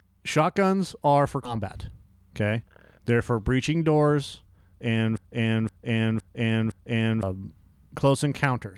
shotguns are for combat. Okay, they're for breaching doors and um, close encounters.